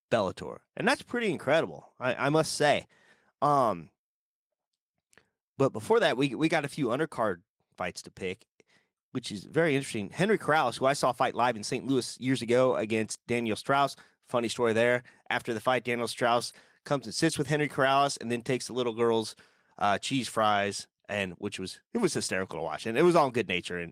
Bellator. And that's pretty incredible, I, I must say. Um, but before that, we, we got a few undercard fights to pick, which is very interesting. Henry Kraus, who I saw fight live in St. Louis years ago against Daniel Strauss. Funny story there. After the fight, Daniel Strauss comes and sits with Henry Corrales and then takes the little girl's uh, cheese fries and which was it was hysterical to watch, and it was all good nature, and